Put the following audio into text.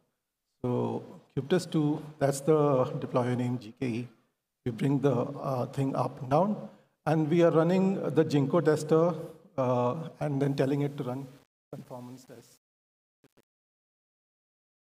So kubetest2, that's the deployer name, GKE. You bring the uh, thing up and down, and we are running the Ginkgo tester uh, and then telling it to run conformance tests the same.